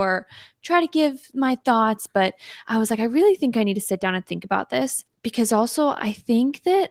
or try to give my thoughts. But I was like, I really think I need to sit down and think about this because also I think that